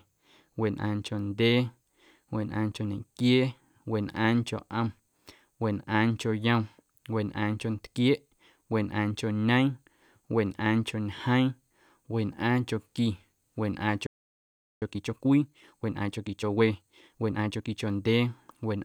wenꞌaaⁿncho ndyee, wenꞌaaⁿncho ñequiee, wenꞌaaⁿncho ꞌom, wenꞌaaⁿncho yom, wenꞌaaⁿncho ntquieeꞌ, wenꞌaaⁿncho ñeeⁿ, wenꞌaaⁿncho ñjeeⁿ, wenꞌaaⁿnchonqui, wenꞌaaⁿnchonquincho cwii, wenꞌaaⁿnchonquincho we, wenꞌaaⁿnchonquincho ndyee,